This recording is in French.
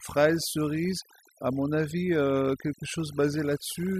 fraises, cerises, à mon avis, heu, quelque chose basé là-dessus,